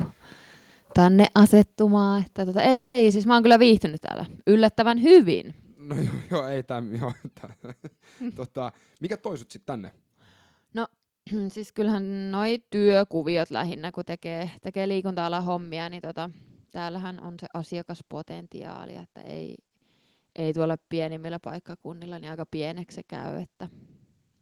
tänne asettumaan. Että tota, ei, siis mä oon kyllä viihtynyt täällä yllättävän hyvin No joo, joo ei tämä, joo, tää. tota, mikä toisut sitten tänne? No siis kyllähän noi työkuviot lähinnä, kun tekee, tekee liikunta hommia, niin tota, täällähän on se asiakaspotentiaali, että ei, ei tuolla pienimmillä paikkakunnilla niin aika pieneksi se käy, että